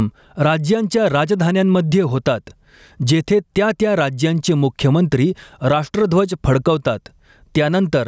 राज्यांच्या राजधान्यांमध्ये होतात जेथे त्या त्या राज्यांचे मुख्यमंत्री राष्ट्रध्वज फडकवतात, त्यानंतर